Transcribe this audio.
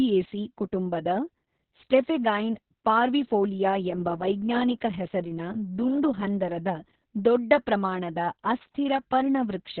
Rubiaceae ಕುಟುಂಬದ Stephegyne parvifolia ಎಂಬ ವೈಜ್ಙಾನಿಕ ಹೆಸರಿನ ದುಂಡು ಹಂದರದ ದೊಡ್ಡ ಪ್ರಮಾಣದ ಅಸ್ಥಿರ ಪರ್ಣವೃಕ್ಷ.